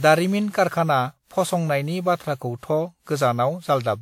दारिमिन कारखाना फसंनायनि बाथ्राखौथ गोजानाव जालदाब